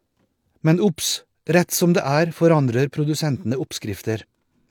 Men obs - rett som det er forandrer produsentene oppskrifter.